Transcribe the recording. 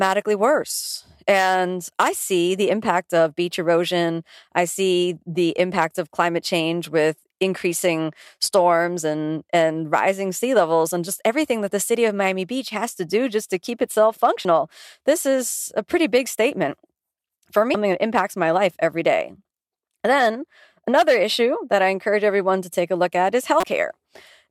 dramatically worse. And I see the impact of beach erosion. I see the impact of climate change with increasing storms and, and rising sea levels and just everything that the city of Miami Beach has to do just to keep itself functional. This is a pretty big statement for me, something that impacts my life every day. And then another issue that I encourage everyone to take a look at is healthcare.